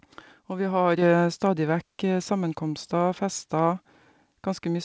Og vi har stadig vekk sammenkomster, fester, ganske mye